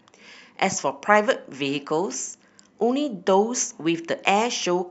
as for private vehicles only those with the air show